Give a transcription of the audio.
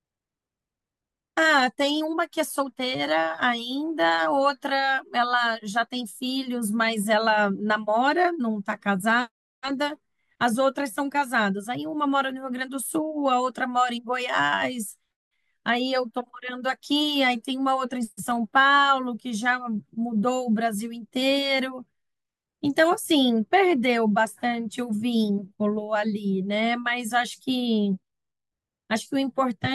Ah, tem uma que é solteira ainda, outra ela já tem filhos, mas ela namora, não está casada. As outras são casadas. Aí uma mora no Rio Grande do Sul, a outra mora em Goiás. Aí eu estou morando aqui, aí tem uma outra em São Paulo que já mudou o Brasil inteiro. Então, assim, perdeu bastante o vínculo ali, né? Mas acho que Acho que o importante